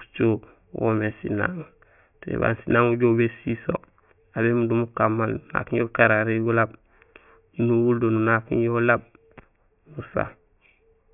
fucoho woomé sinaŋ té baan sinaŋ éni ujoow bésiil so aw bémundum ukan maal, nunaak inja gakarari gulaab, nuwul do nunaak jaraam laab nusáh.